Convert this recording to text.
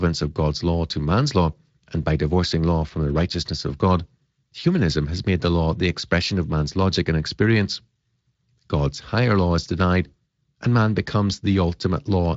of God's law to man's law, and by divorcing law from the righteousness of God, humanism has made the law the expression of man's logic and experience. God's higher law is denied, and man becomes the ultimate law